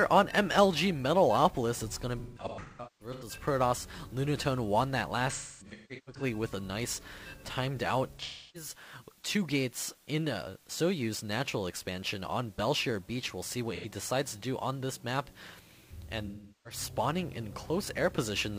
on MLG Metalopolis. It's going to be a Protoss versus Protoss. Lunatone won that last game very quickly with a nice timed out Two gates in a uh, Soyu's natural expansion on Bel'Shir Beach. We'll see what decides to do on this map. And spawning in close air positions,